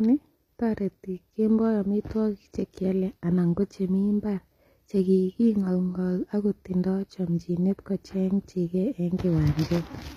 toritik keboi amitwogik che kiole, anan ko chemi imbar che kikingolngol ak kotindoi chomchinet ko cheng chigee en kiwanjet.